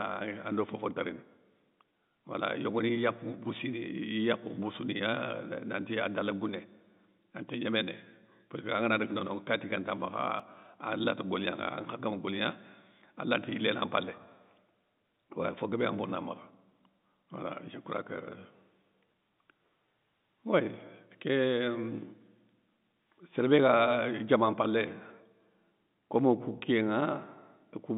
ando fofo nta rini, wala yogoni iyi yakhou mboussini iyi yakhou mboussouniya, nanti an ndala gouné. anti gnéméné, pésskeu angana daga dononŋa kayti ganta makha alanta golignanŋa, ankha guam goli gna, alante yiléna mpalé, wé fo guébé ya nbona makha, wala je crois que. Wéy ké umm sér bé gua diaman mpalé komo okou kiyé nŋa, okou